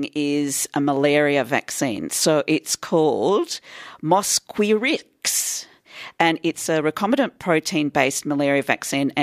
is a malaria vaccine. So it's called Mosquirix, and it's a recombinant protein based malaria vaccine. And